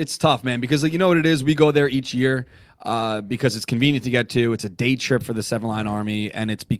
it's tough, man, because like, you know what it is. We go there each year uh, because it's convenient to get to. It's a day trip for the Seven Line Army, and it's